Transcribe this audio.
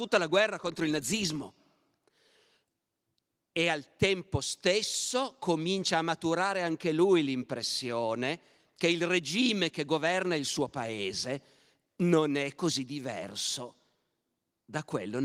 tutta la guerra contro il nazismo e al tempo stesso comincia a maturare anche lui l'impressione che il regime che governa il suo paese non è così diverso da quello